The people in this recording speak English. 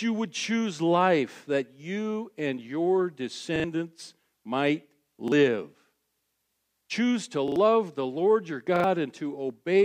you would choose life, that you and your descendants might live. Choose to love the Lord your God and to obey